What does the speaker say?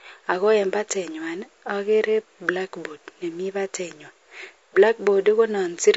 ago en bateywaan iih ogeree blackboard nemii batenywaan, blackboard iih konon siire